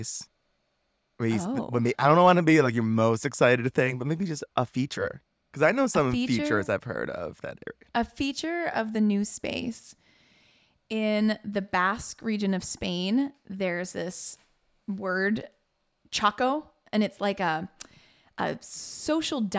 oh. maybe I don't want to be like your most excited thing, but maybe just a feature because I know some feature, features I've heard of that area. A feature of the new space in the Basque region of Spain. There's this word txoko, and it's like a a social